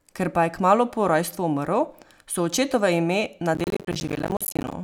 Ker pa je kmalu po rojstvu umrl, so očetovo ime nadeli preživelemu sinu.